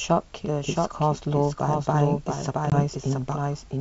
the shop keeps its costs low by buying its supplies in bulk